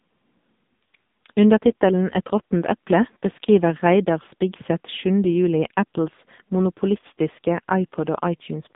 Under tittelen "Et råttent eple" beskriver Reidar Spigseth 7. juli Apples monopolistiske iPod- og